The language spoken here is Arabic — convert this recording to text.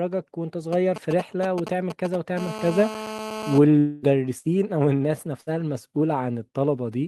اخرجك وانت صغير في رحلة وتعمل كذا وتعمل كذا والمدرسين او الناس نفسها المسؤولة عن الطلبة دي